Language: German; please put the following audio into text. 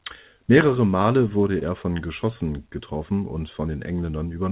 Mehrere Male wurde er von Geschossen getroffen und von den Engländern